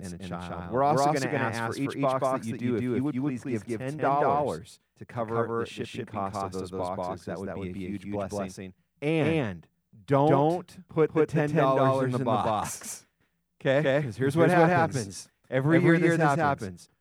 in a child. We're also going to ask for each box that you do, if you would please give $10 to cover the shipping cost of those boxes, that would be a huge blessing. And don't put the $10 in the box, okay? Because here's what happens every year this happens.